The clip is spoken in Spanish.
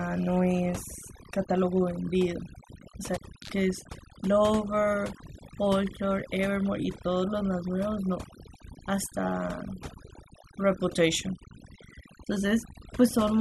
no es catálogo vendido. O sea, que es Lover, Folklore, Evermore y todos los más nuevos, no, hasta Reputation. Entonces, pues todo el